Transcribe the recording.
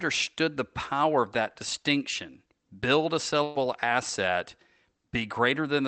understood the power of that distinction, build a sellable asset, be greater than the